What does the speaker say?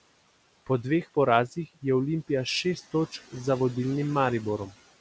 Po dveh porazih je Olimpija šest točk za vodilnim Mariborom.